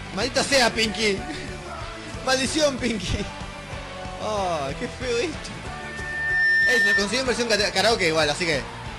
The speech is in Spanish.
¡Maldita sea, Pinky! ¡Maldición, Pinky! ¡Ay, qué feo esto! Ey, se nos consiguió en versión karaoke igual, así que.